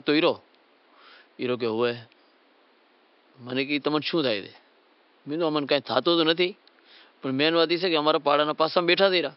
ہکلتو ای رو، کہے ہوئے، میں نیں کہے تمارو شوں تھائے، میں نیں کہیو امارو کجھ تھاتو تو نتھی پنڑ مین وات ای سے کہ ماں رے پاڑاں رے پاساں میں بیٹھا تھی را